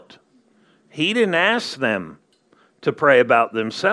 He didn't ask them to pray about themselves